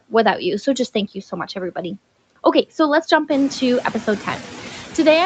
without you. So just thank you so much, everybody. Okay, so let's jump into episode 10. Today I